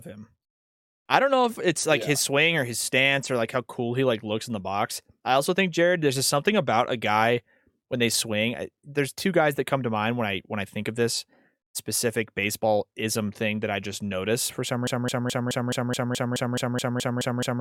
him. I don't know if it's like yeah. his swing or his stance or like how cool he like looks in the box. I also think Jared, there's just something about a guy when they swing. I, there's two guys that come to mind when I when I think of this specific baseball ism thing that I just noticed for some Torres,